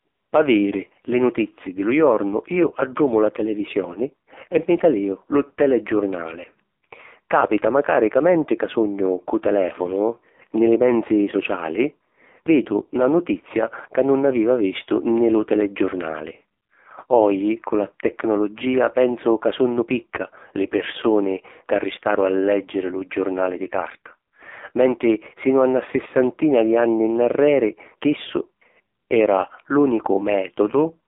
P'aviri li nutizi di lu jornu iu addumu la televisioni e mi talìu lu telegiurnali. Capita macari ca mentri ca sugnu cû telèfonu nni li menzi sociali, vidu na nutizia ca nun avìa vistu nni lu telegiurnali. Oji cu la tecnologìa pensu ca sunnu picca li pirsuni ca ristaru a lèggiri lu giurnali di carta, mentri sinu a na sissantina di anni nnarreri chissu èra l’ùnicu mètodu